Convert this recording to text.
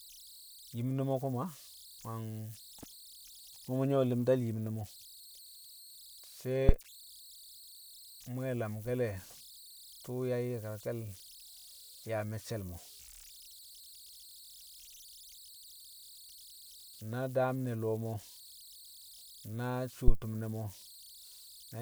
Yim ne̱ mo̱ kuma, mu̱ yang mṵ yang nyṵwo̱ li̱mdal yim ne̱ mo̱. Sai mṵ we̱ lamke̱le̱ tṵṵ yang yi̱karke̱l yaa me̱cce̱l mo̱, na daam ne lo̱o̱ mo̱, na cuwo tṵm ne̱ mo̱, na